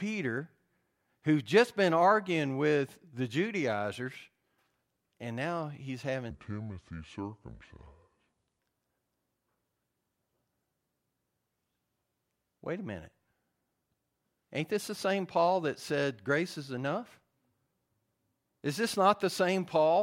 Peter, who's just been arguing with the Judaizers and now he's having Timothy circumcised. Wait a minute. Ain't this the same Paul that said grace is enough? Is this not the same Paul